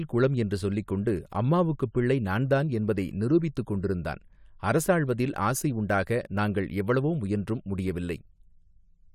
குளம் என்று சொல்லிக் கொண்டு அம்மாவுக்குப் பிள்ளை நான் தான் என்பதை நிரூபித்துக் கொண்டிருந்தான் அரசாள்வதில் ஆசை உண்டாக நாங்கள் எவ்வளவோ முயன்றும் முடியவில்லை.